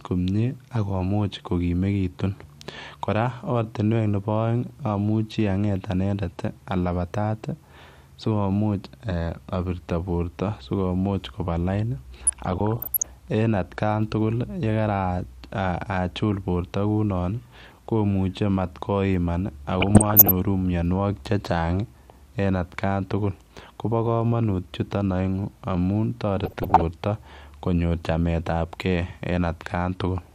komie anan akomuch kokimekitun koraa oratinywek Nebo aeng amuche anget anendet alabatat sikomuch abirti borta sikomuch Koba lain ako en atkan tugul yekarachul borta kuonon komuche matkoiman akokanyoru mianwagik chechang en atkan tugul kobakamanut amun tareti konyor chamet ab gei en atkan tugul